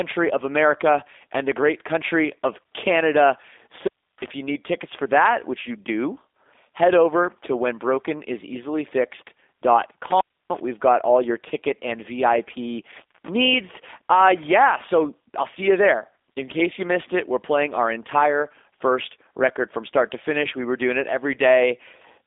country of America and the great country of Canada. if you need tickets for that, which you do, head over to Easily Fixed We've got all your ticket and VIP needs. Uh, yeah, so I'll see you there. In case you missed it, we're playing our entire first record from start to finish. We were doing it every day.